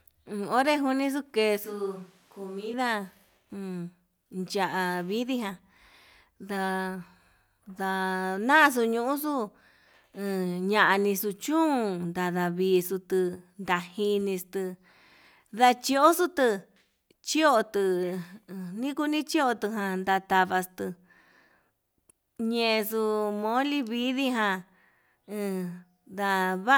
Uun onrenixu kexuu comida ya'á vidii ján, nda ndaxu ñuxuu en ñanixu chún ndadavixu chú ndajinixtu ndachioxo tuu chiotu nikuni chiotu ján, tatavaxtu ñexuu moli vidii ján en navaxu